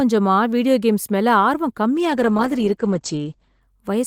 கொஞ்சமா video games மேல ஆர்வம் கம்மியாகுற மாதிரி இருக்கு, மச்சி.